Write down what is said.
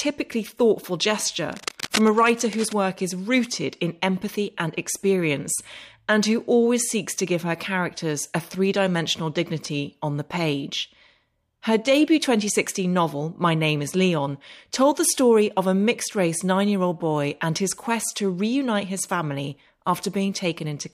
typically thoughtful gesture from a writer whose work is rooted in empathy and experience, and who always seeks to give her characters a three dimensional dignity on the page. Her debut 2016 novel, My Name is Leon, told the story of a mixed race nine year old boy and his quest to reunite his family after being taken into